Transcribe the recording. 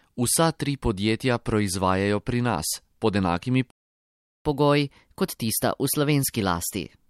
Vsa tri podjetja proizvajajo pri nas, pod enakimi pogoji kot tista v slovenski lasti.